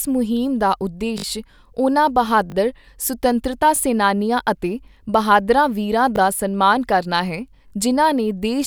ਮੁਹਿੰਮ ਦਾ ਉਦੇਸ਼ ਉਨ੍ਹਾਂ ਬਹਾਦਰ ਸੁਤੰਤਰਤਾ ਸੈਨਾਨੀਆਂ ਅਤੇ ਬਹਾਦਰਾਂ ਵੀਰਾਂ ਦਾ ਸਨਮਾਨ ਕਰਨਾ ਹੈ, ਜਿਨ੍ਹਾਂ ਨੇ ਦੇਸ਼